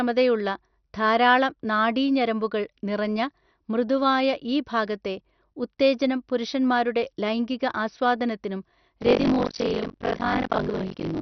ക്ഷമതയുള്ള ധാരാളം നാഡീ ഞരമ്പുകൾ നിറഞ്ഞ മൃദുവായ ഈ ഭാഗത്തെ ഉത്തേജനം പുരുഷന്മാരുടെ ലൈംഗിക ആസ്വാദനത്തിനും രതിമൂർച്ഛയിലും പ്രധാന പങ്ക് വഹിക്കുന്നു.